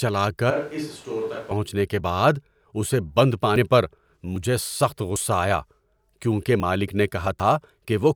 چلا کر اس اسٹور تک پہنچنے کے بعد اسے بند پانے پر مجھے سخت غصہ آیا کیونکہ مالک نے کہا تھا کہ وہ